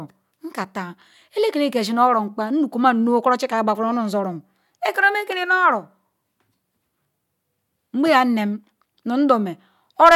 nka taa elekele kesi nu-oro kpa nnukwumanu okoro-ochika nha qbaku nu-ohu-zoro-orom wakane. Kini no-oro, ngbaya nnim ndoma